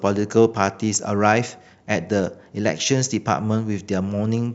political parties arrived at the Elections Department with their morning